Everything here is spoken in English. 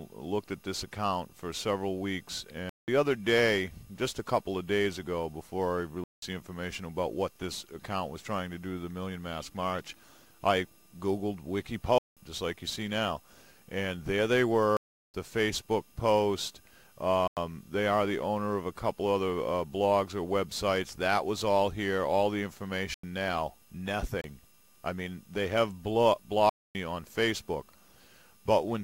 looked at this account for several weeks. And the other day, just a couple of days ago, before I released the information about what this account was trying to do, the Million Mask March, I Googled Wiki Poet, just like you see now. And there they were, the Facebook post. Um, they are the owner of a couple other uh, blogs or websites. That was all here, all the information now. Nothing. I mean, they have blo blocked me on Facebook. But when